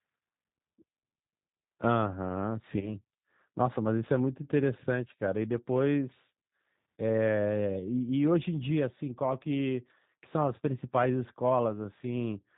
aham, sim. Nossa, mas isso é muito interessante, cara. E depois, é, e, e hoje em dia, assim, qual que, que são as principais escolas, assim,